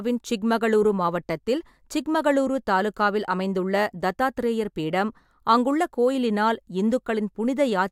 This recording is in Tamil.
சிக்மகளூரு மாவட்டத்தில் சிக்மகளூரு தாலுகாவில் அமைந்துள்ள தத்தாத்ரேயர் பீடம் அங்குள்ள கோயிலினால் இந்துக்களின் புனித